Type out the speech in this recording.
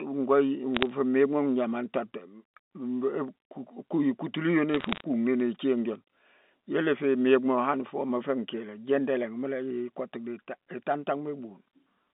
go yé-gu-fu miighma gnama tootu-be-ku-kui kutulu yune i fu kuuni ni ithii june. Yuna i fé imiighma hane mu fé nkilé (djindé langhi), mu yéye kottu dhi yicki i tantama i bhuune.